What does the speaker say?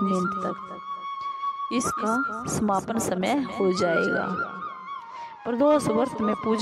minute तक इसका समापन समय हो जाएगा प्रदोष व्रत में पूजा